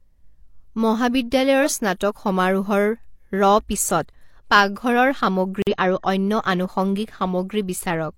মহাবিদ্যালয়ৰ স্নাতক সমাৰোহৰ ৰ পিছত পাকঘৰৰ সামগ্ৰী আৰু অন্য আনুষঙ্গিক সামগ্ৰী বিচাৰক।